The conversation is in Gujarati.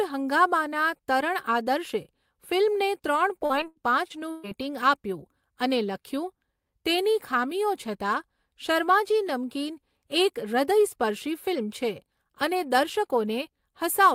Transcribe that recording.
હંગામાના તરણ આદર્શે ફિલ્મને ત્રણ પોઇન્ટ પાંચનું રેટિંગ આપ્યું અને લખ્યું, "તેની ખામીઓ છતાં, શર્માજી નમકીન એક હૃદયસ્પર્શી ફિલ્મ છે અને દર્શકોને હસાવશે."